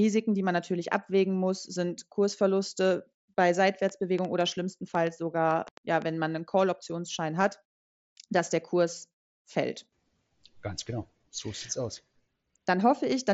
Risiken, die man natürlich abwägen muss, sind Kursverluste bei Seitwärtsbewegung oder schlimmstenfalls sogar, ja, wenn man einen Call-Optionsschein hat, dass der Kurs fällt. Ganz genau. So sieht's aus. Dann hoffe ich, dann